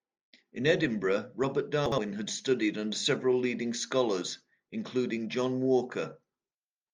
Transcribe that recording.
In Edinburgh Robert Darwin had studied under several leading scholars, including John Walker.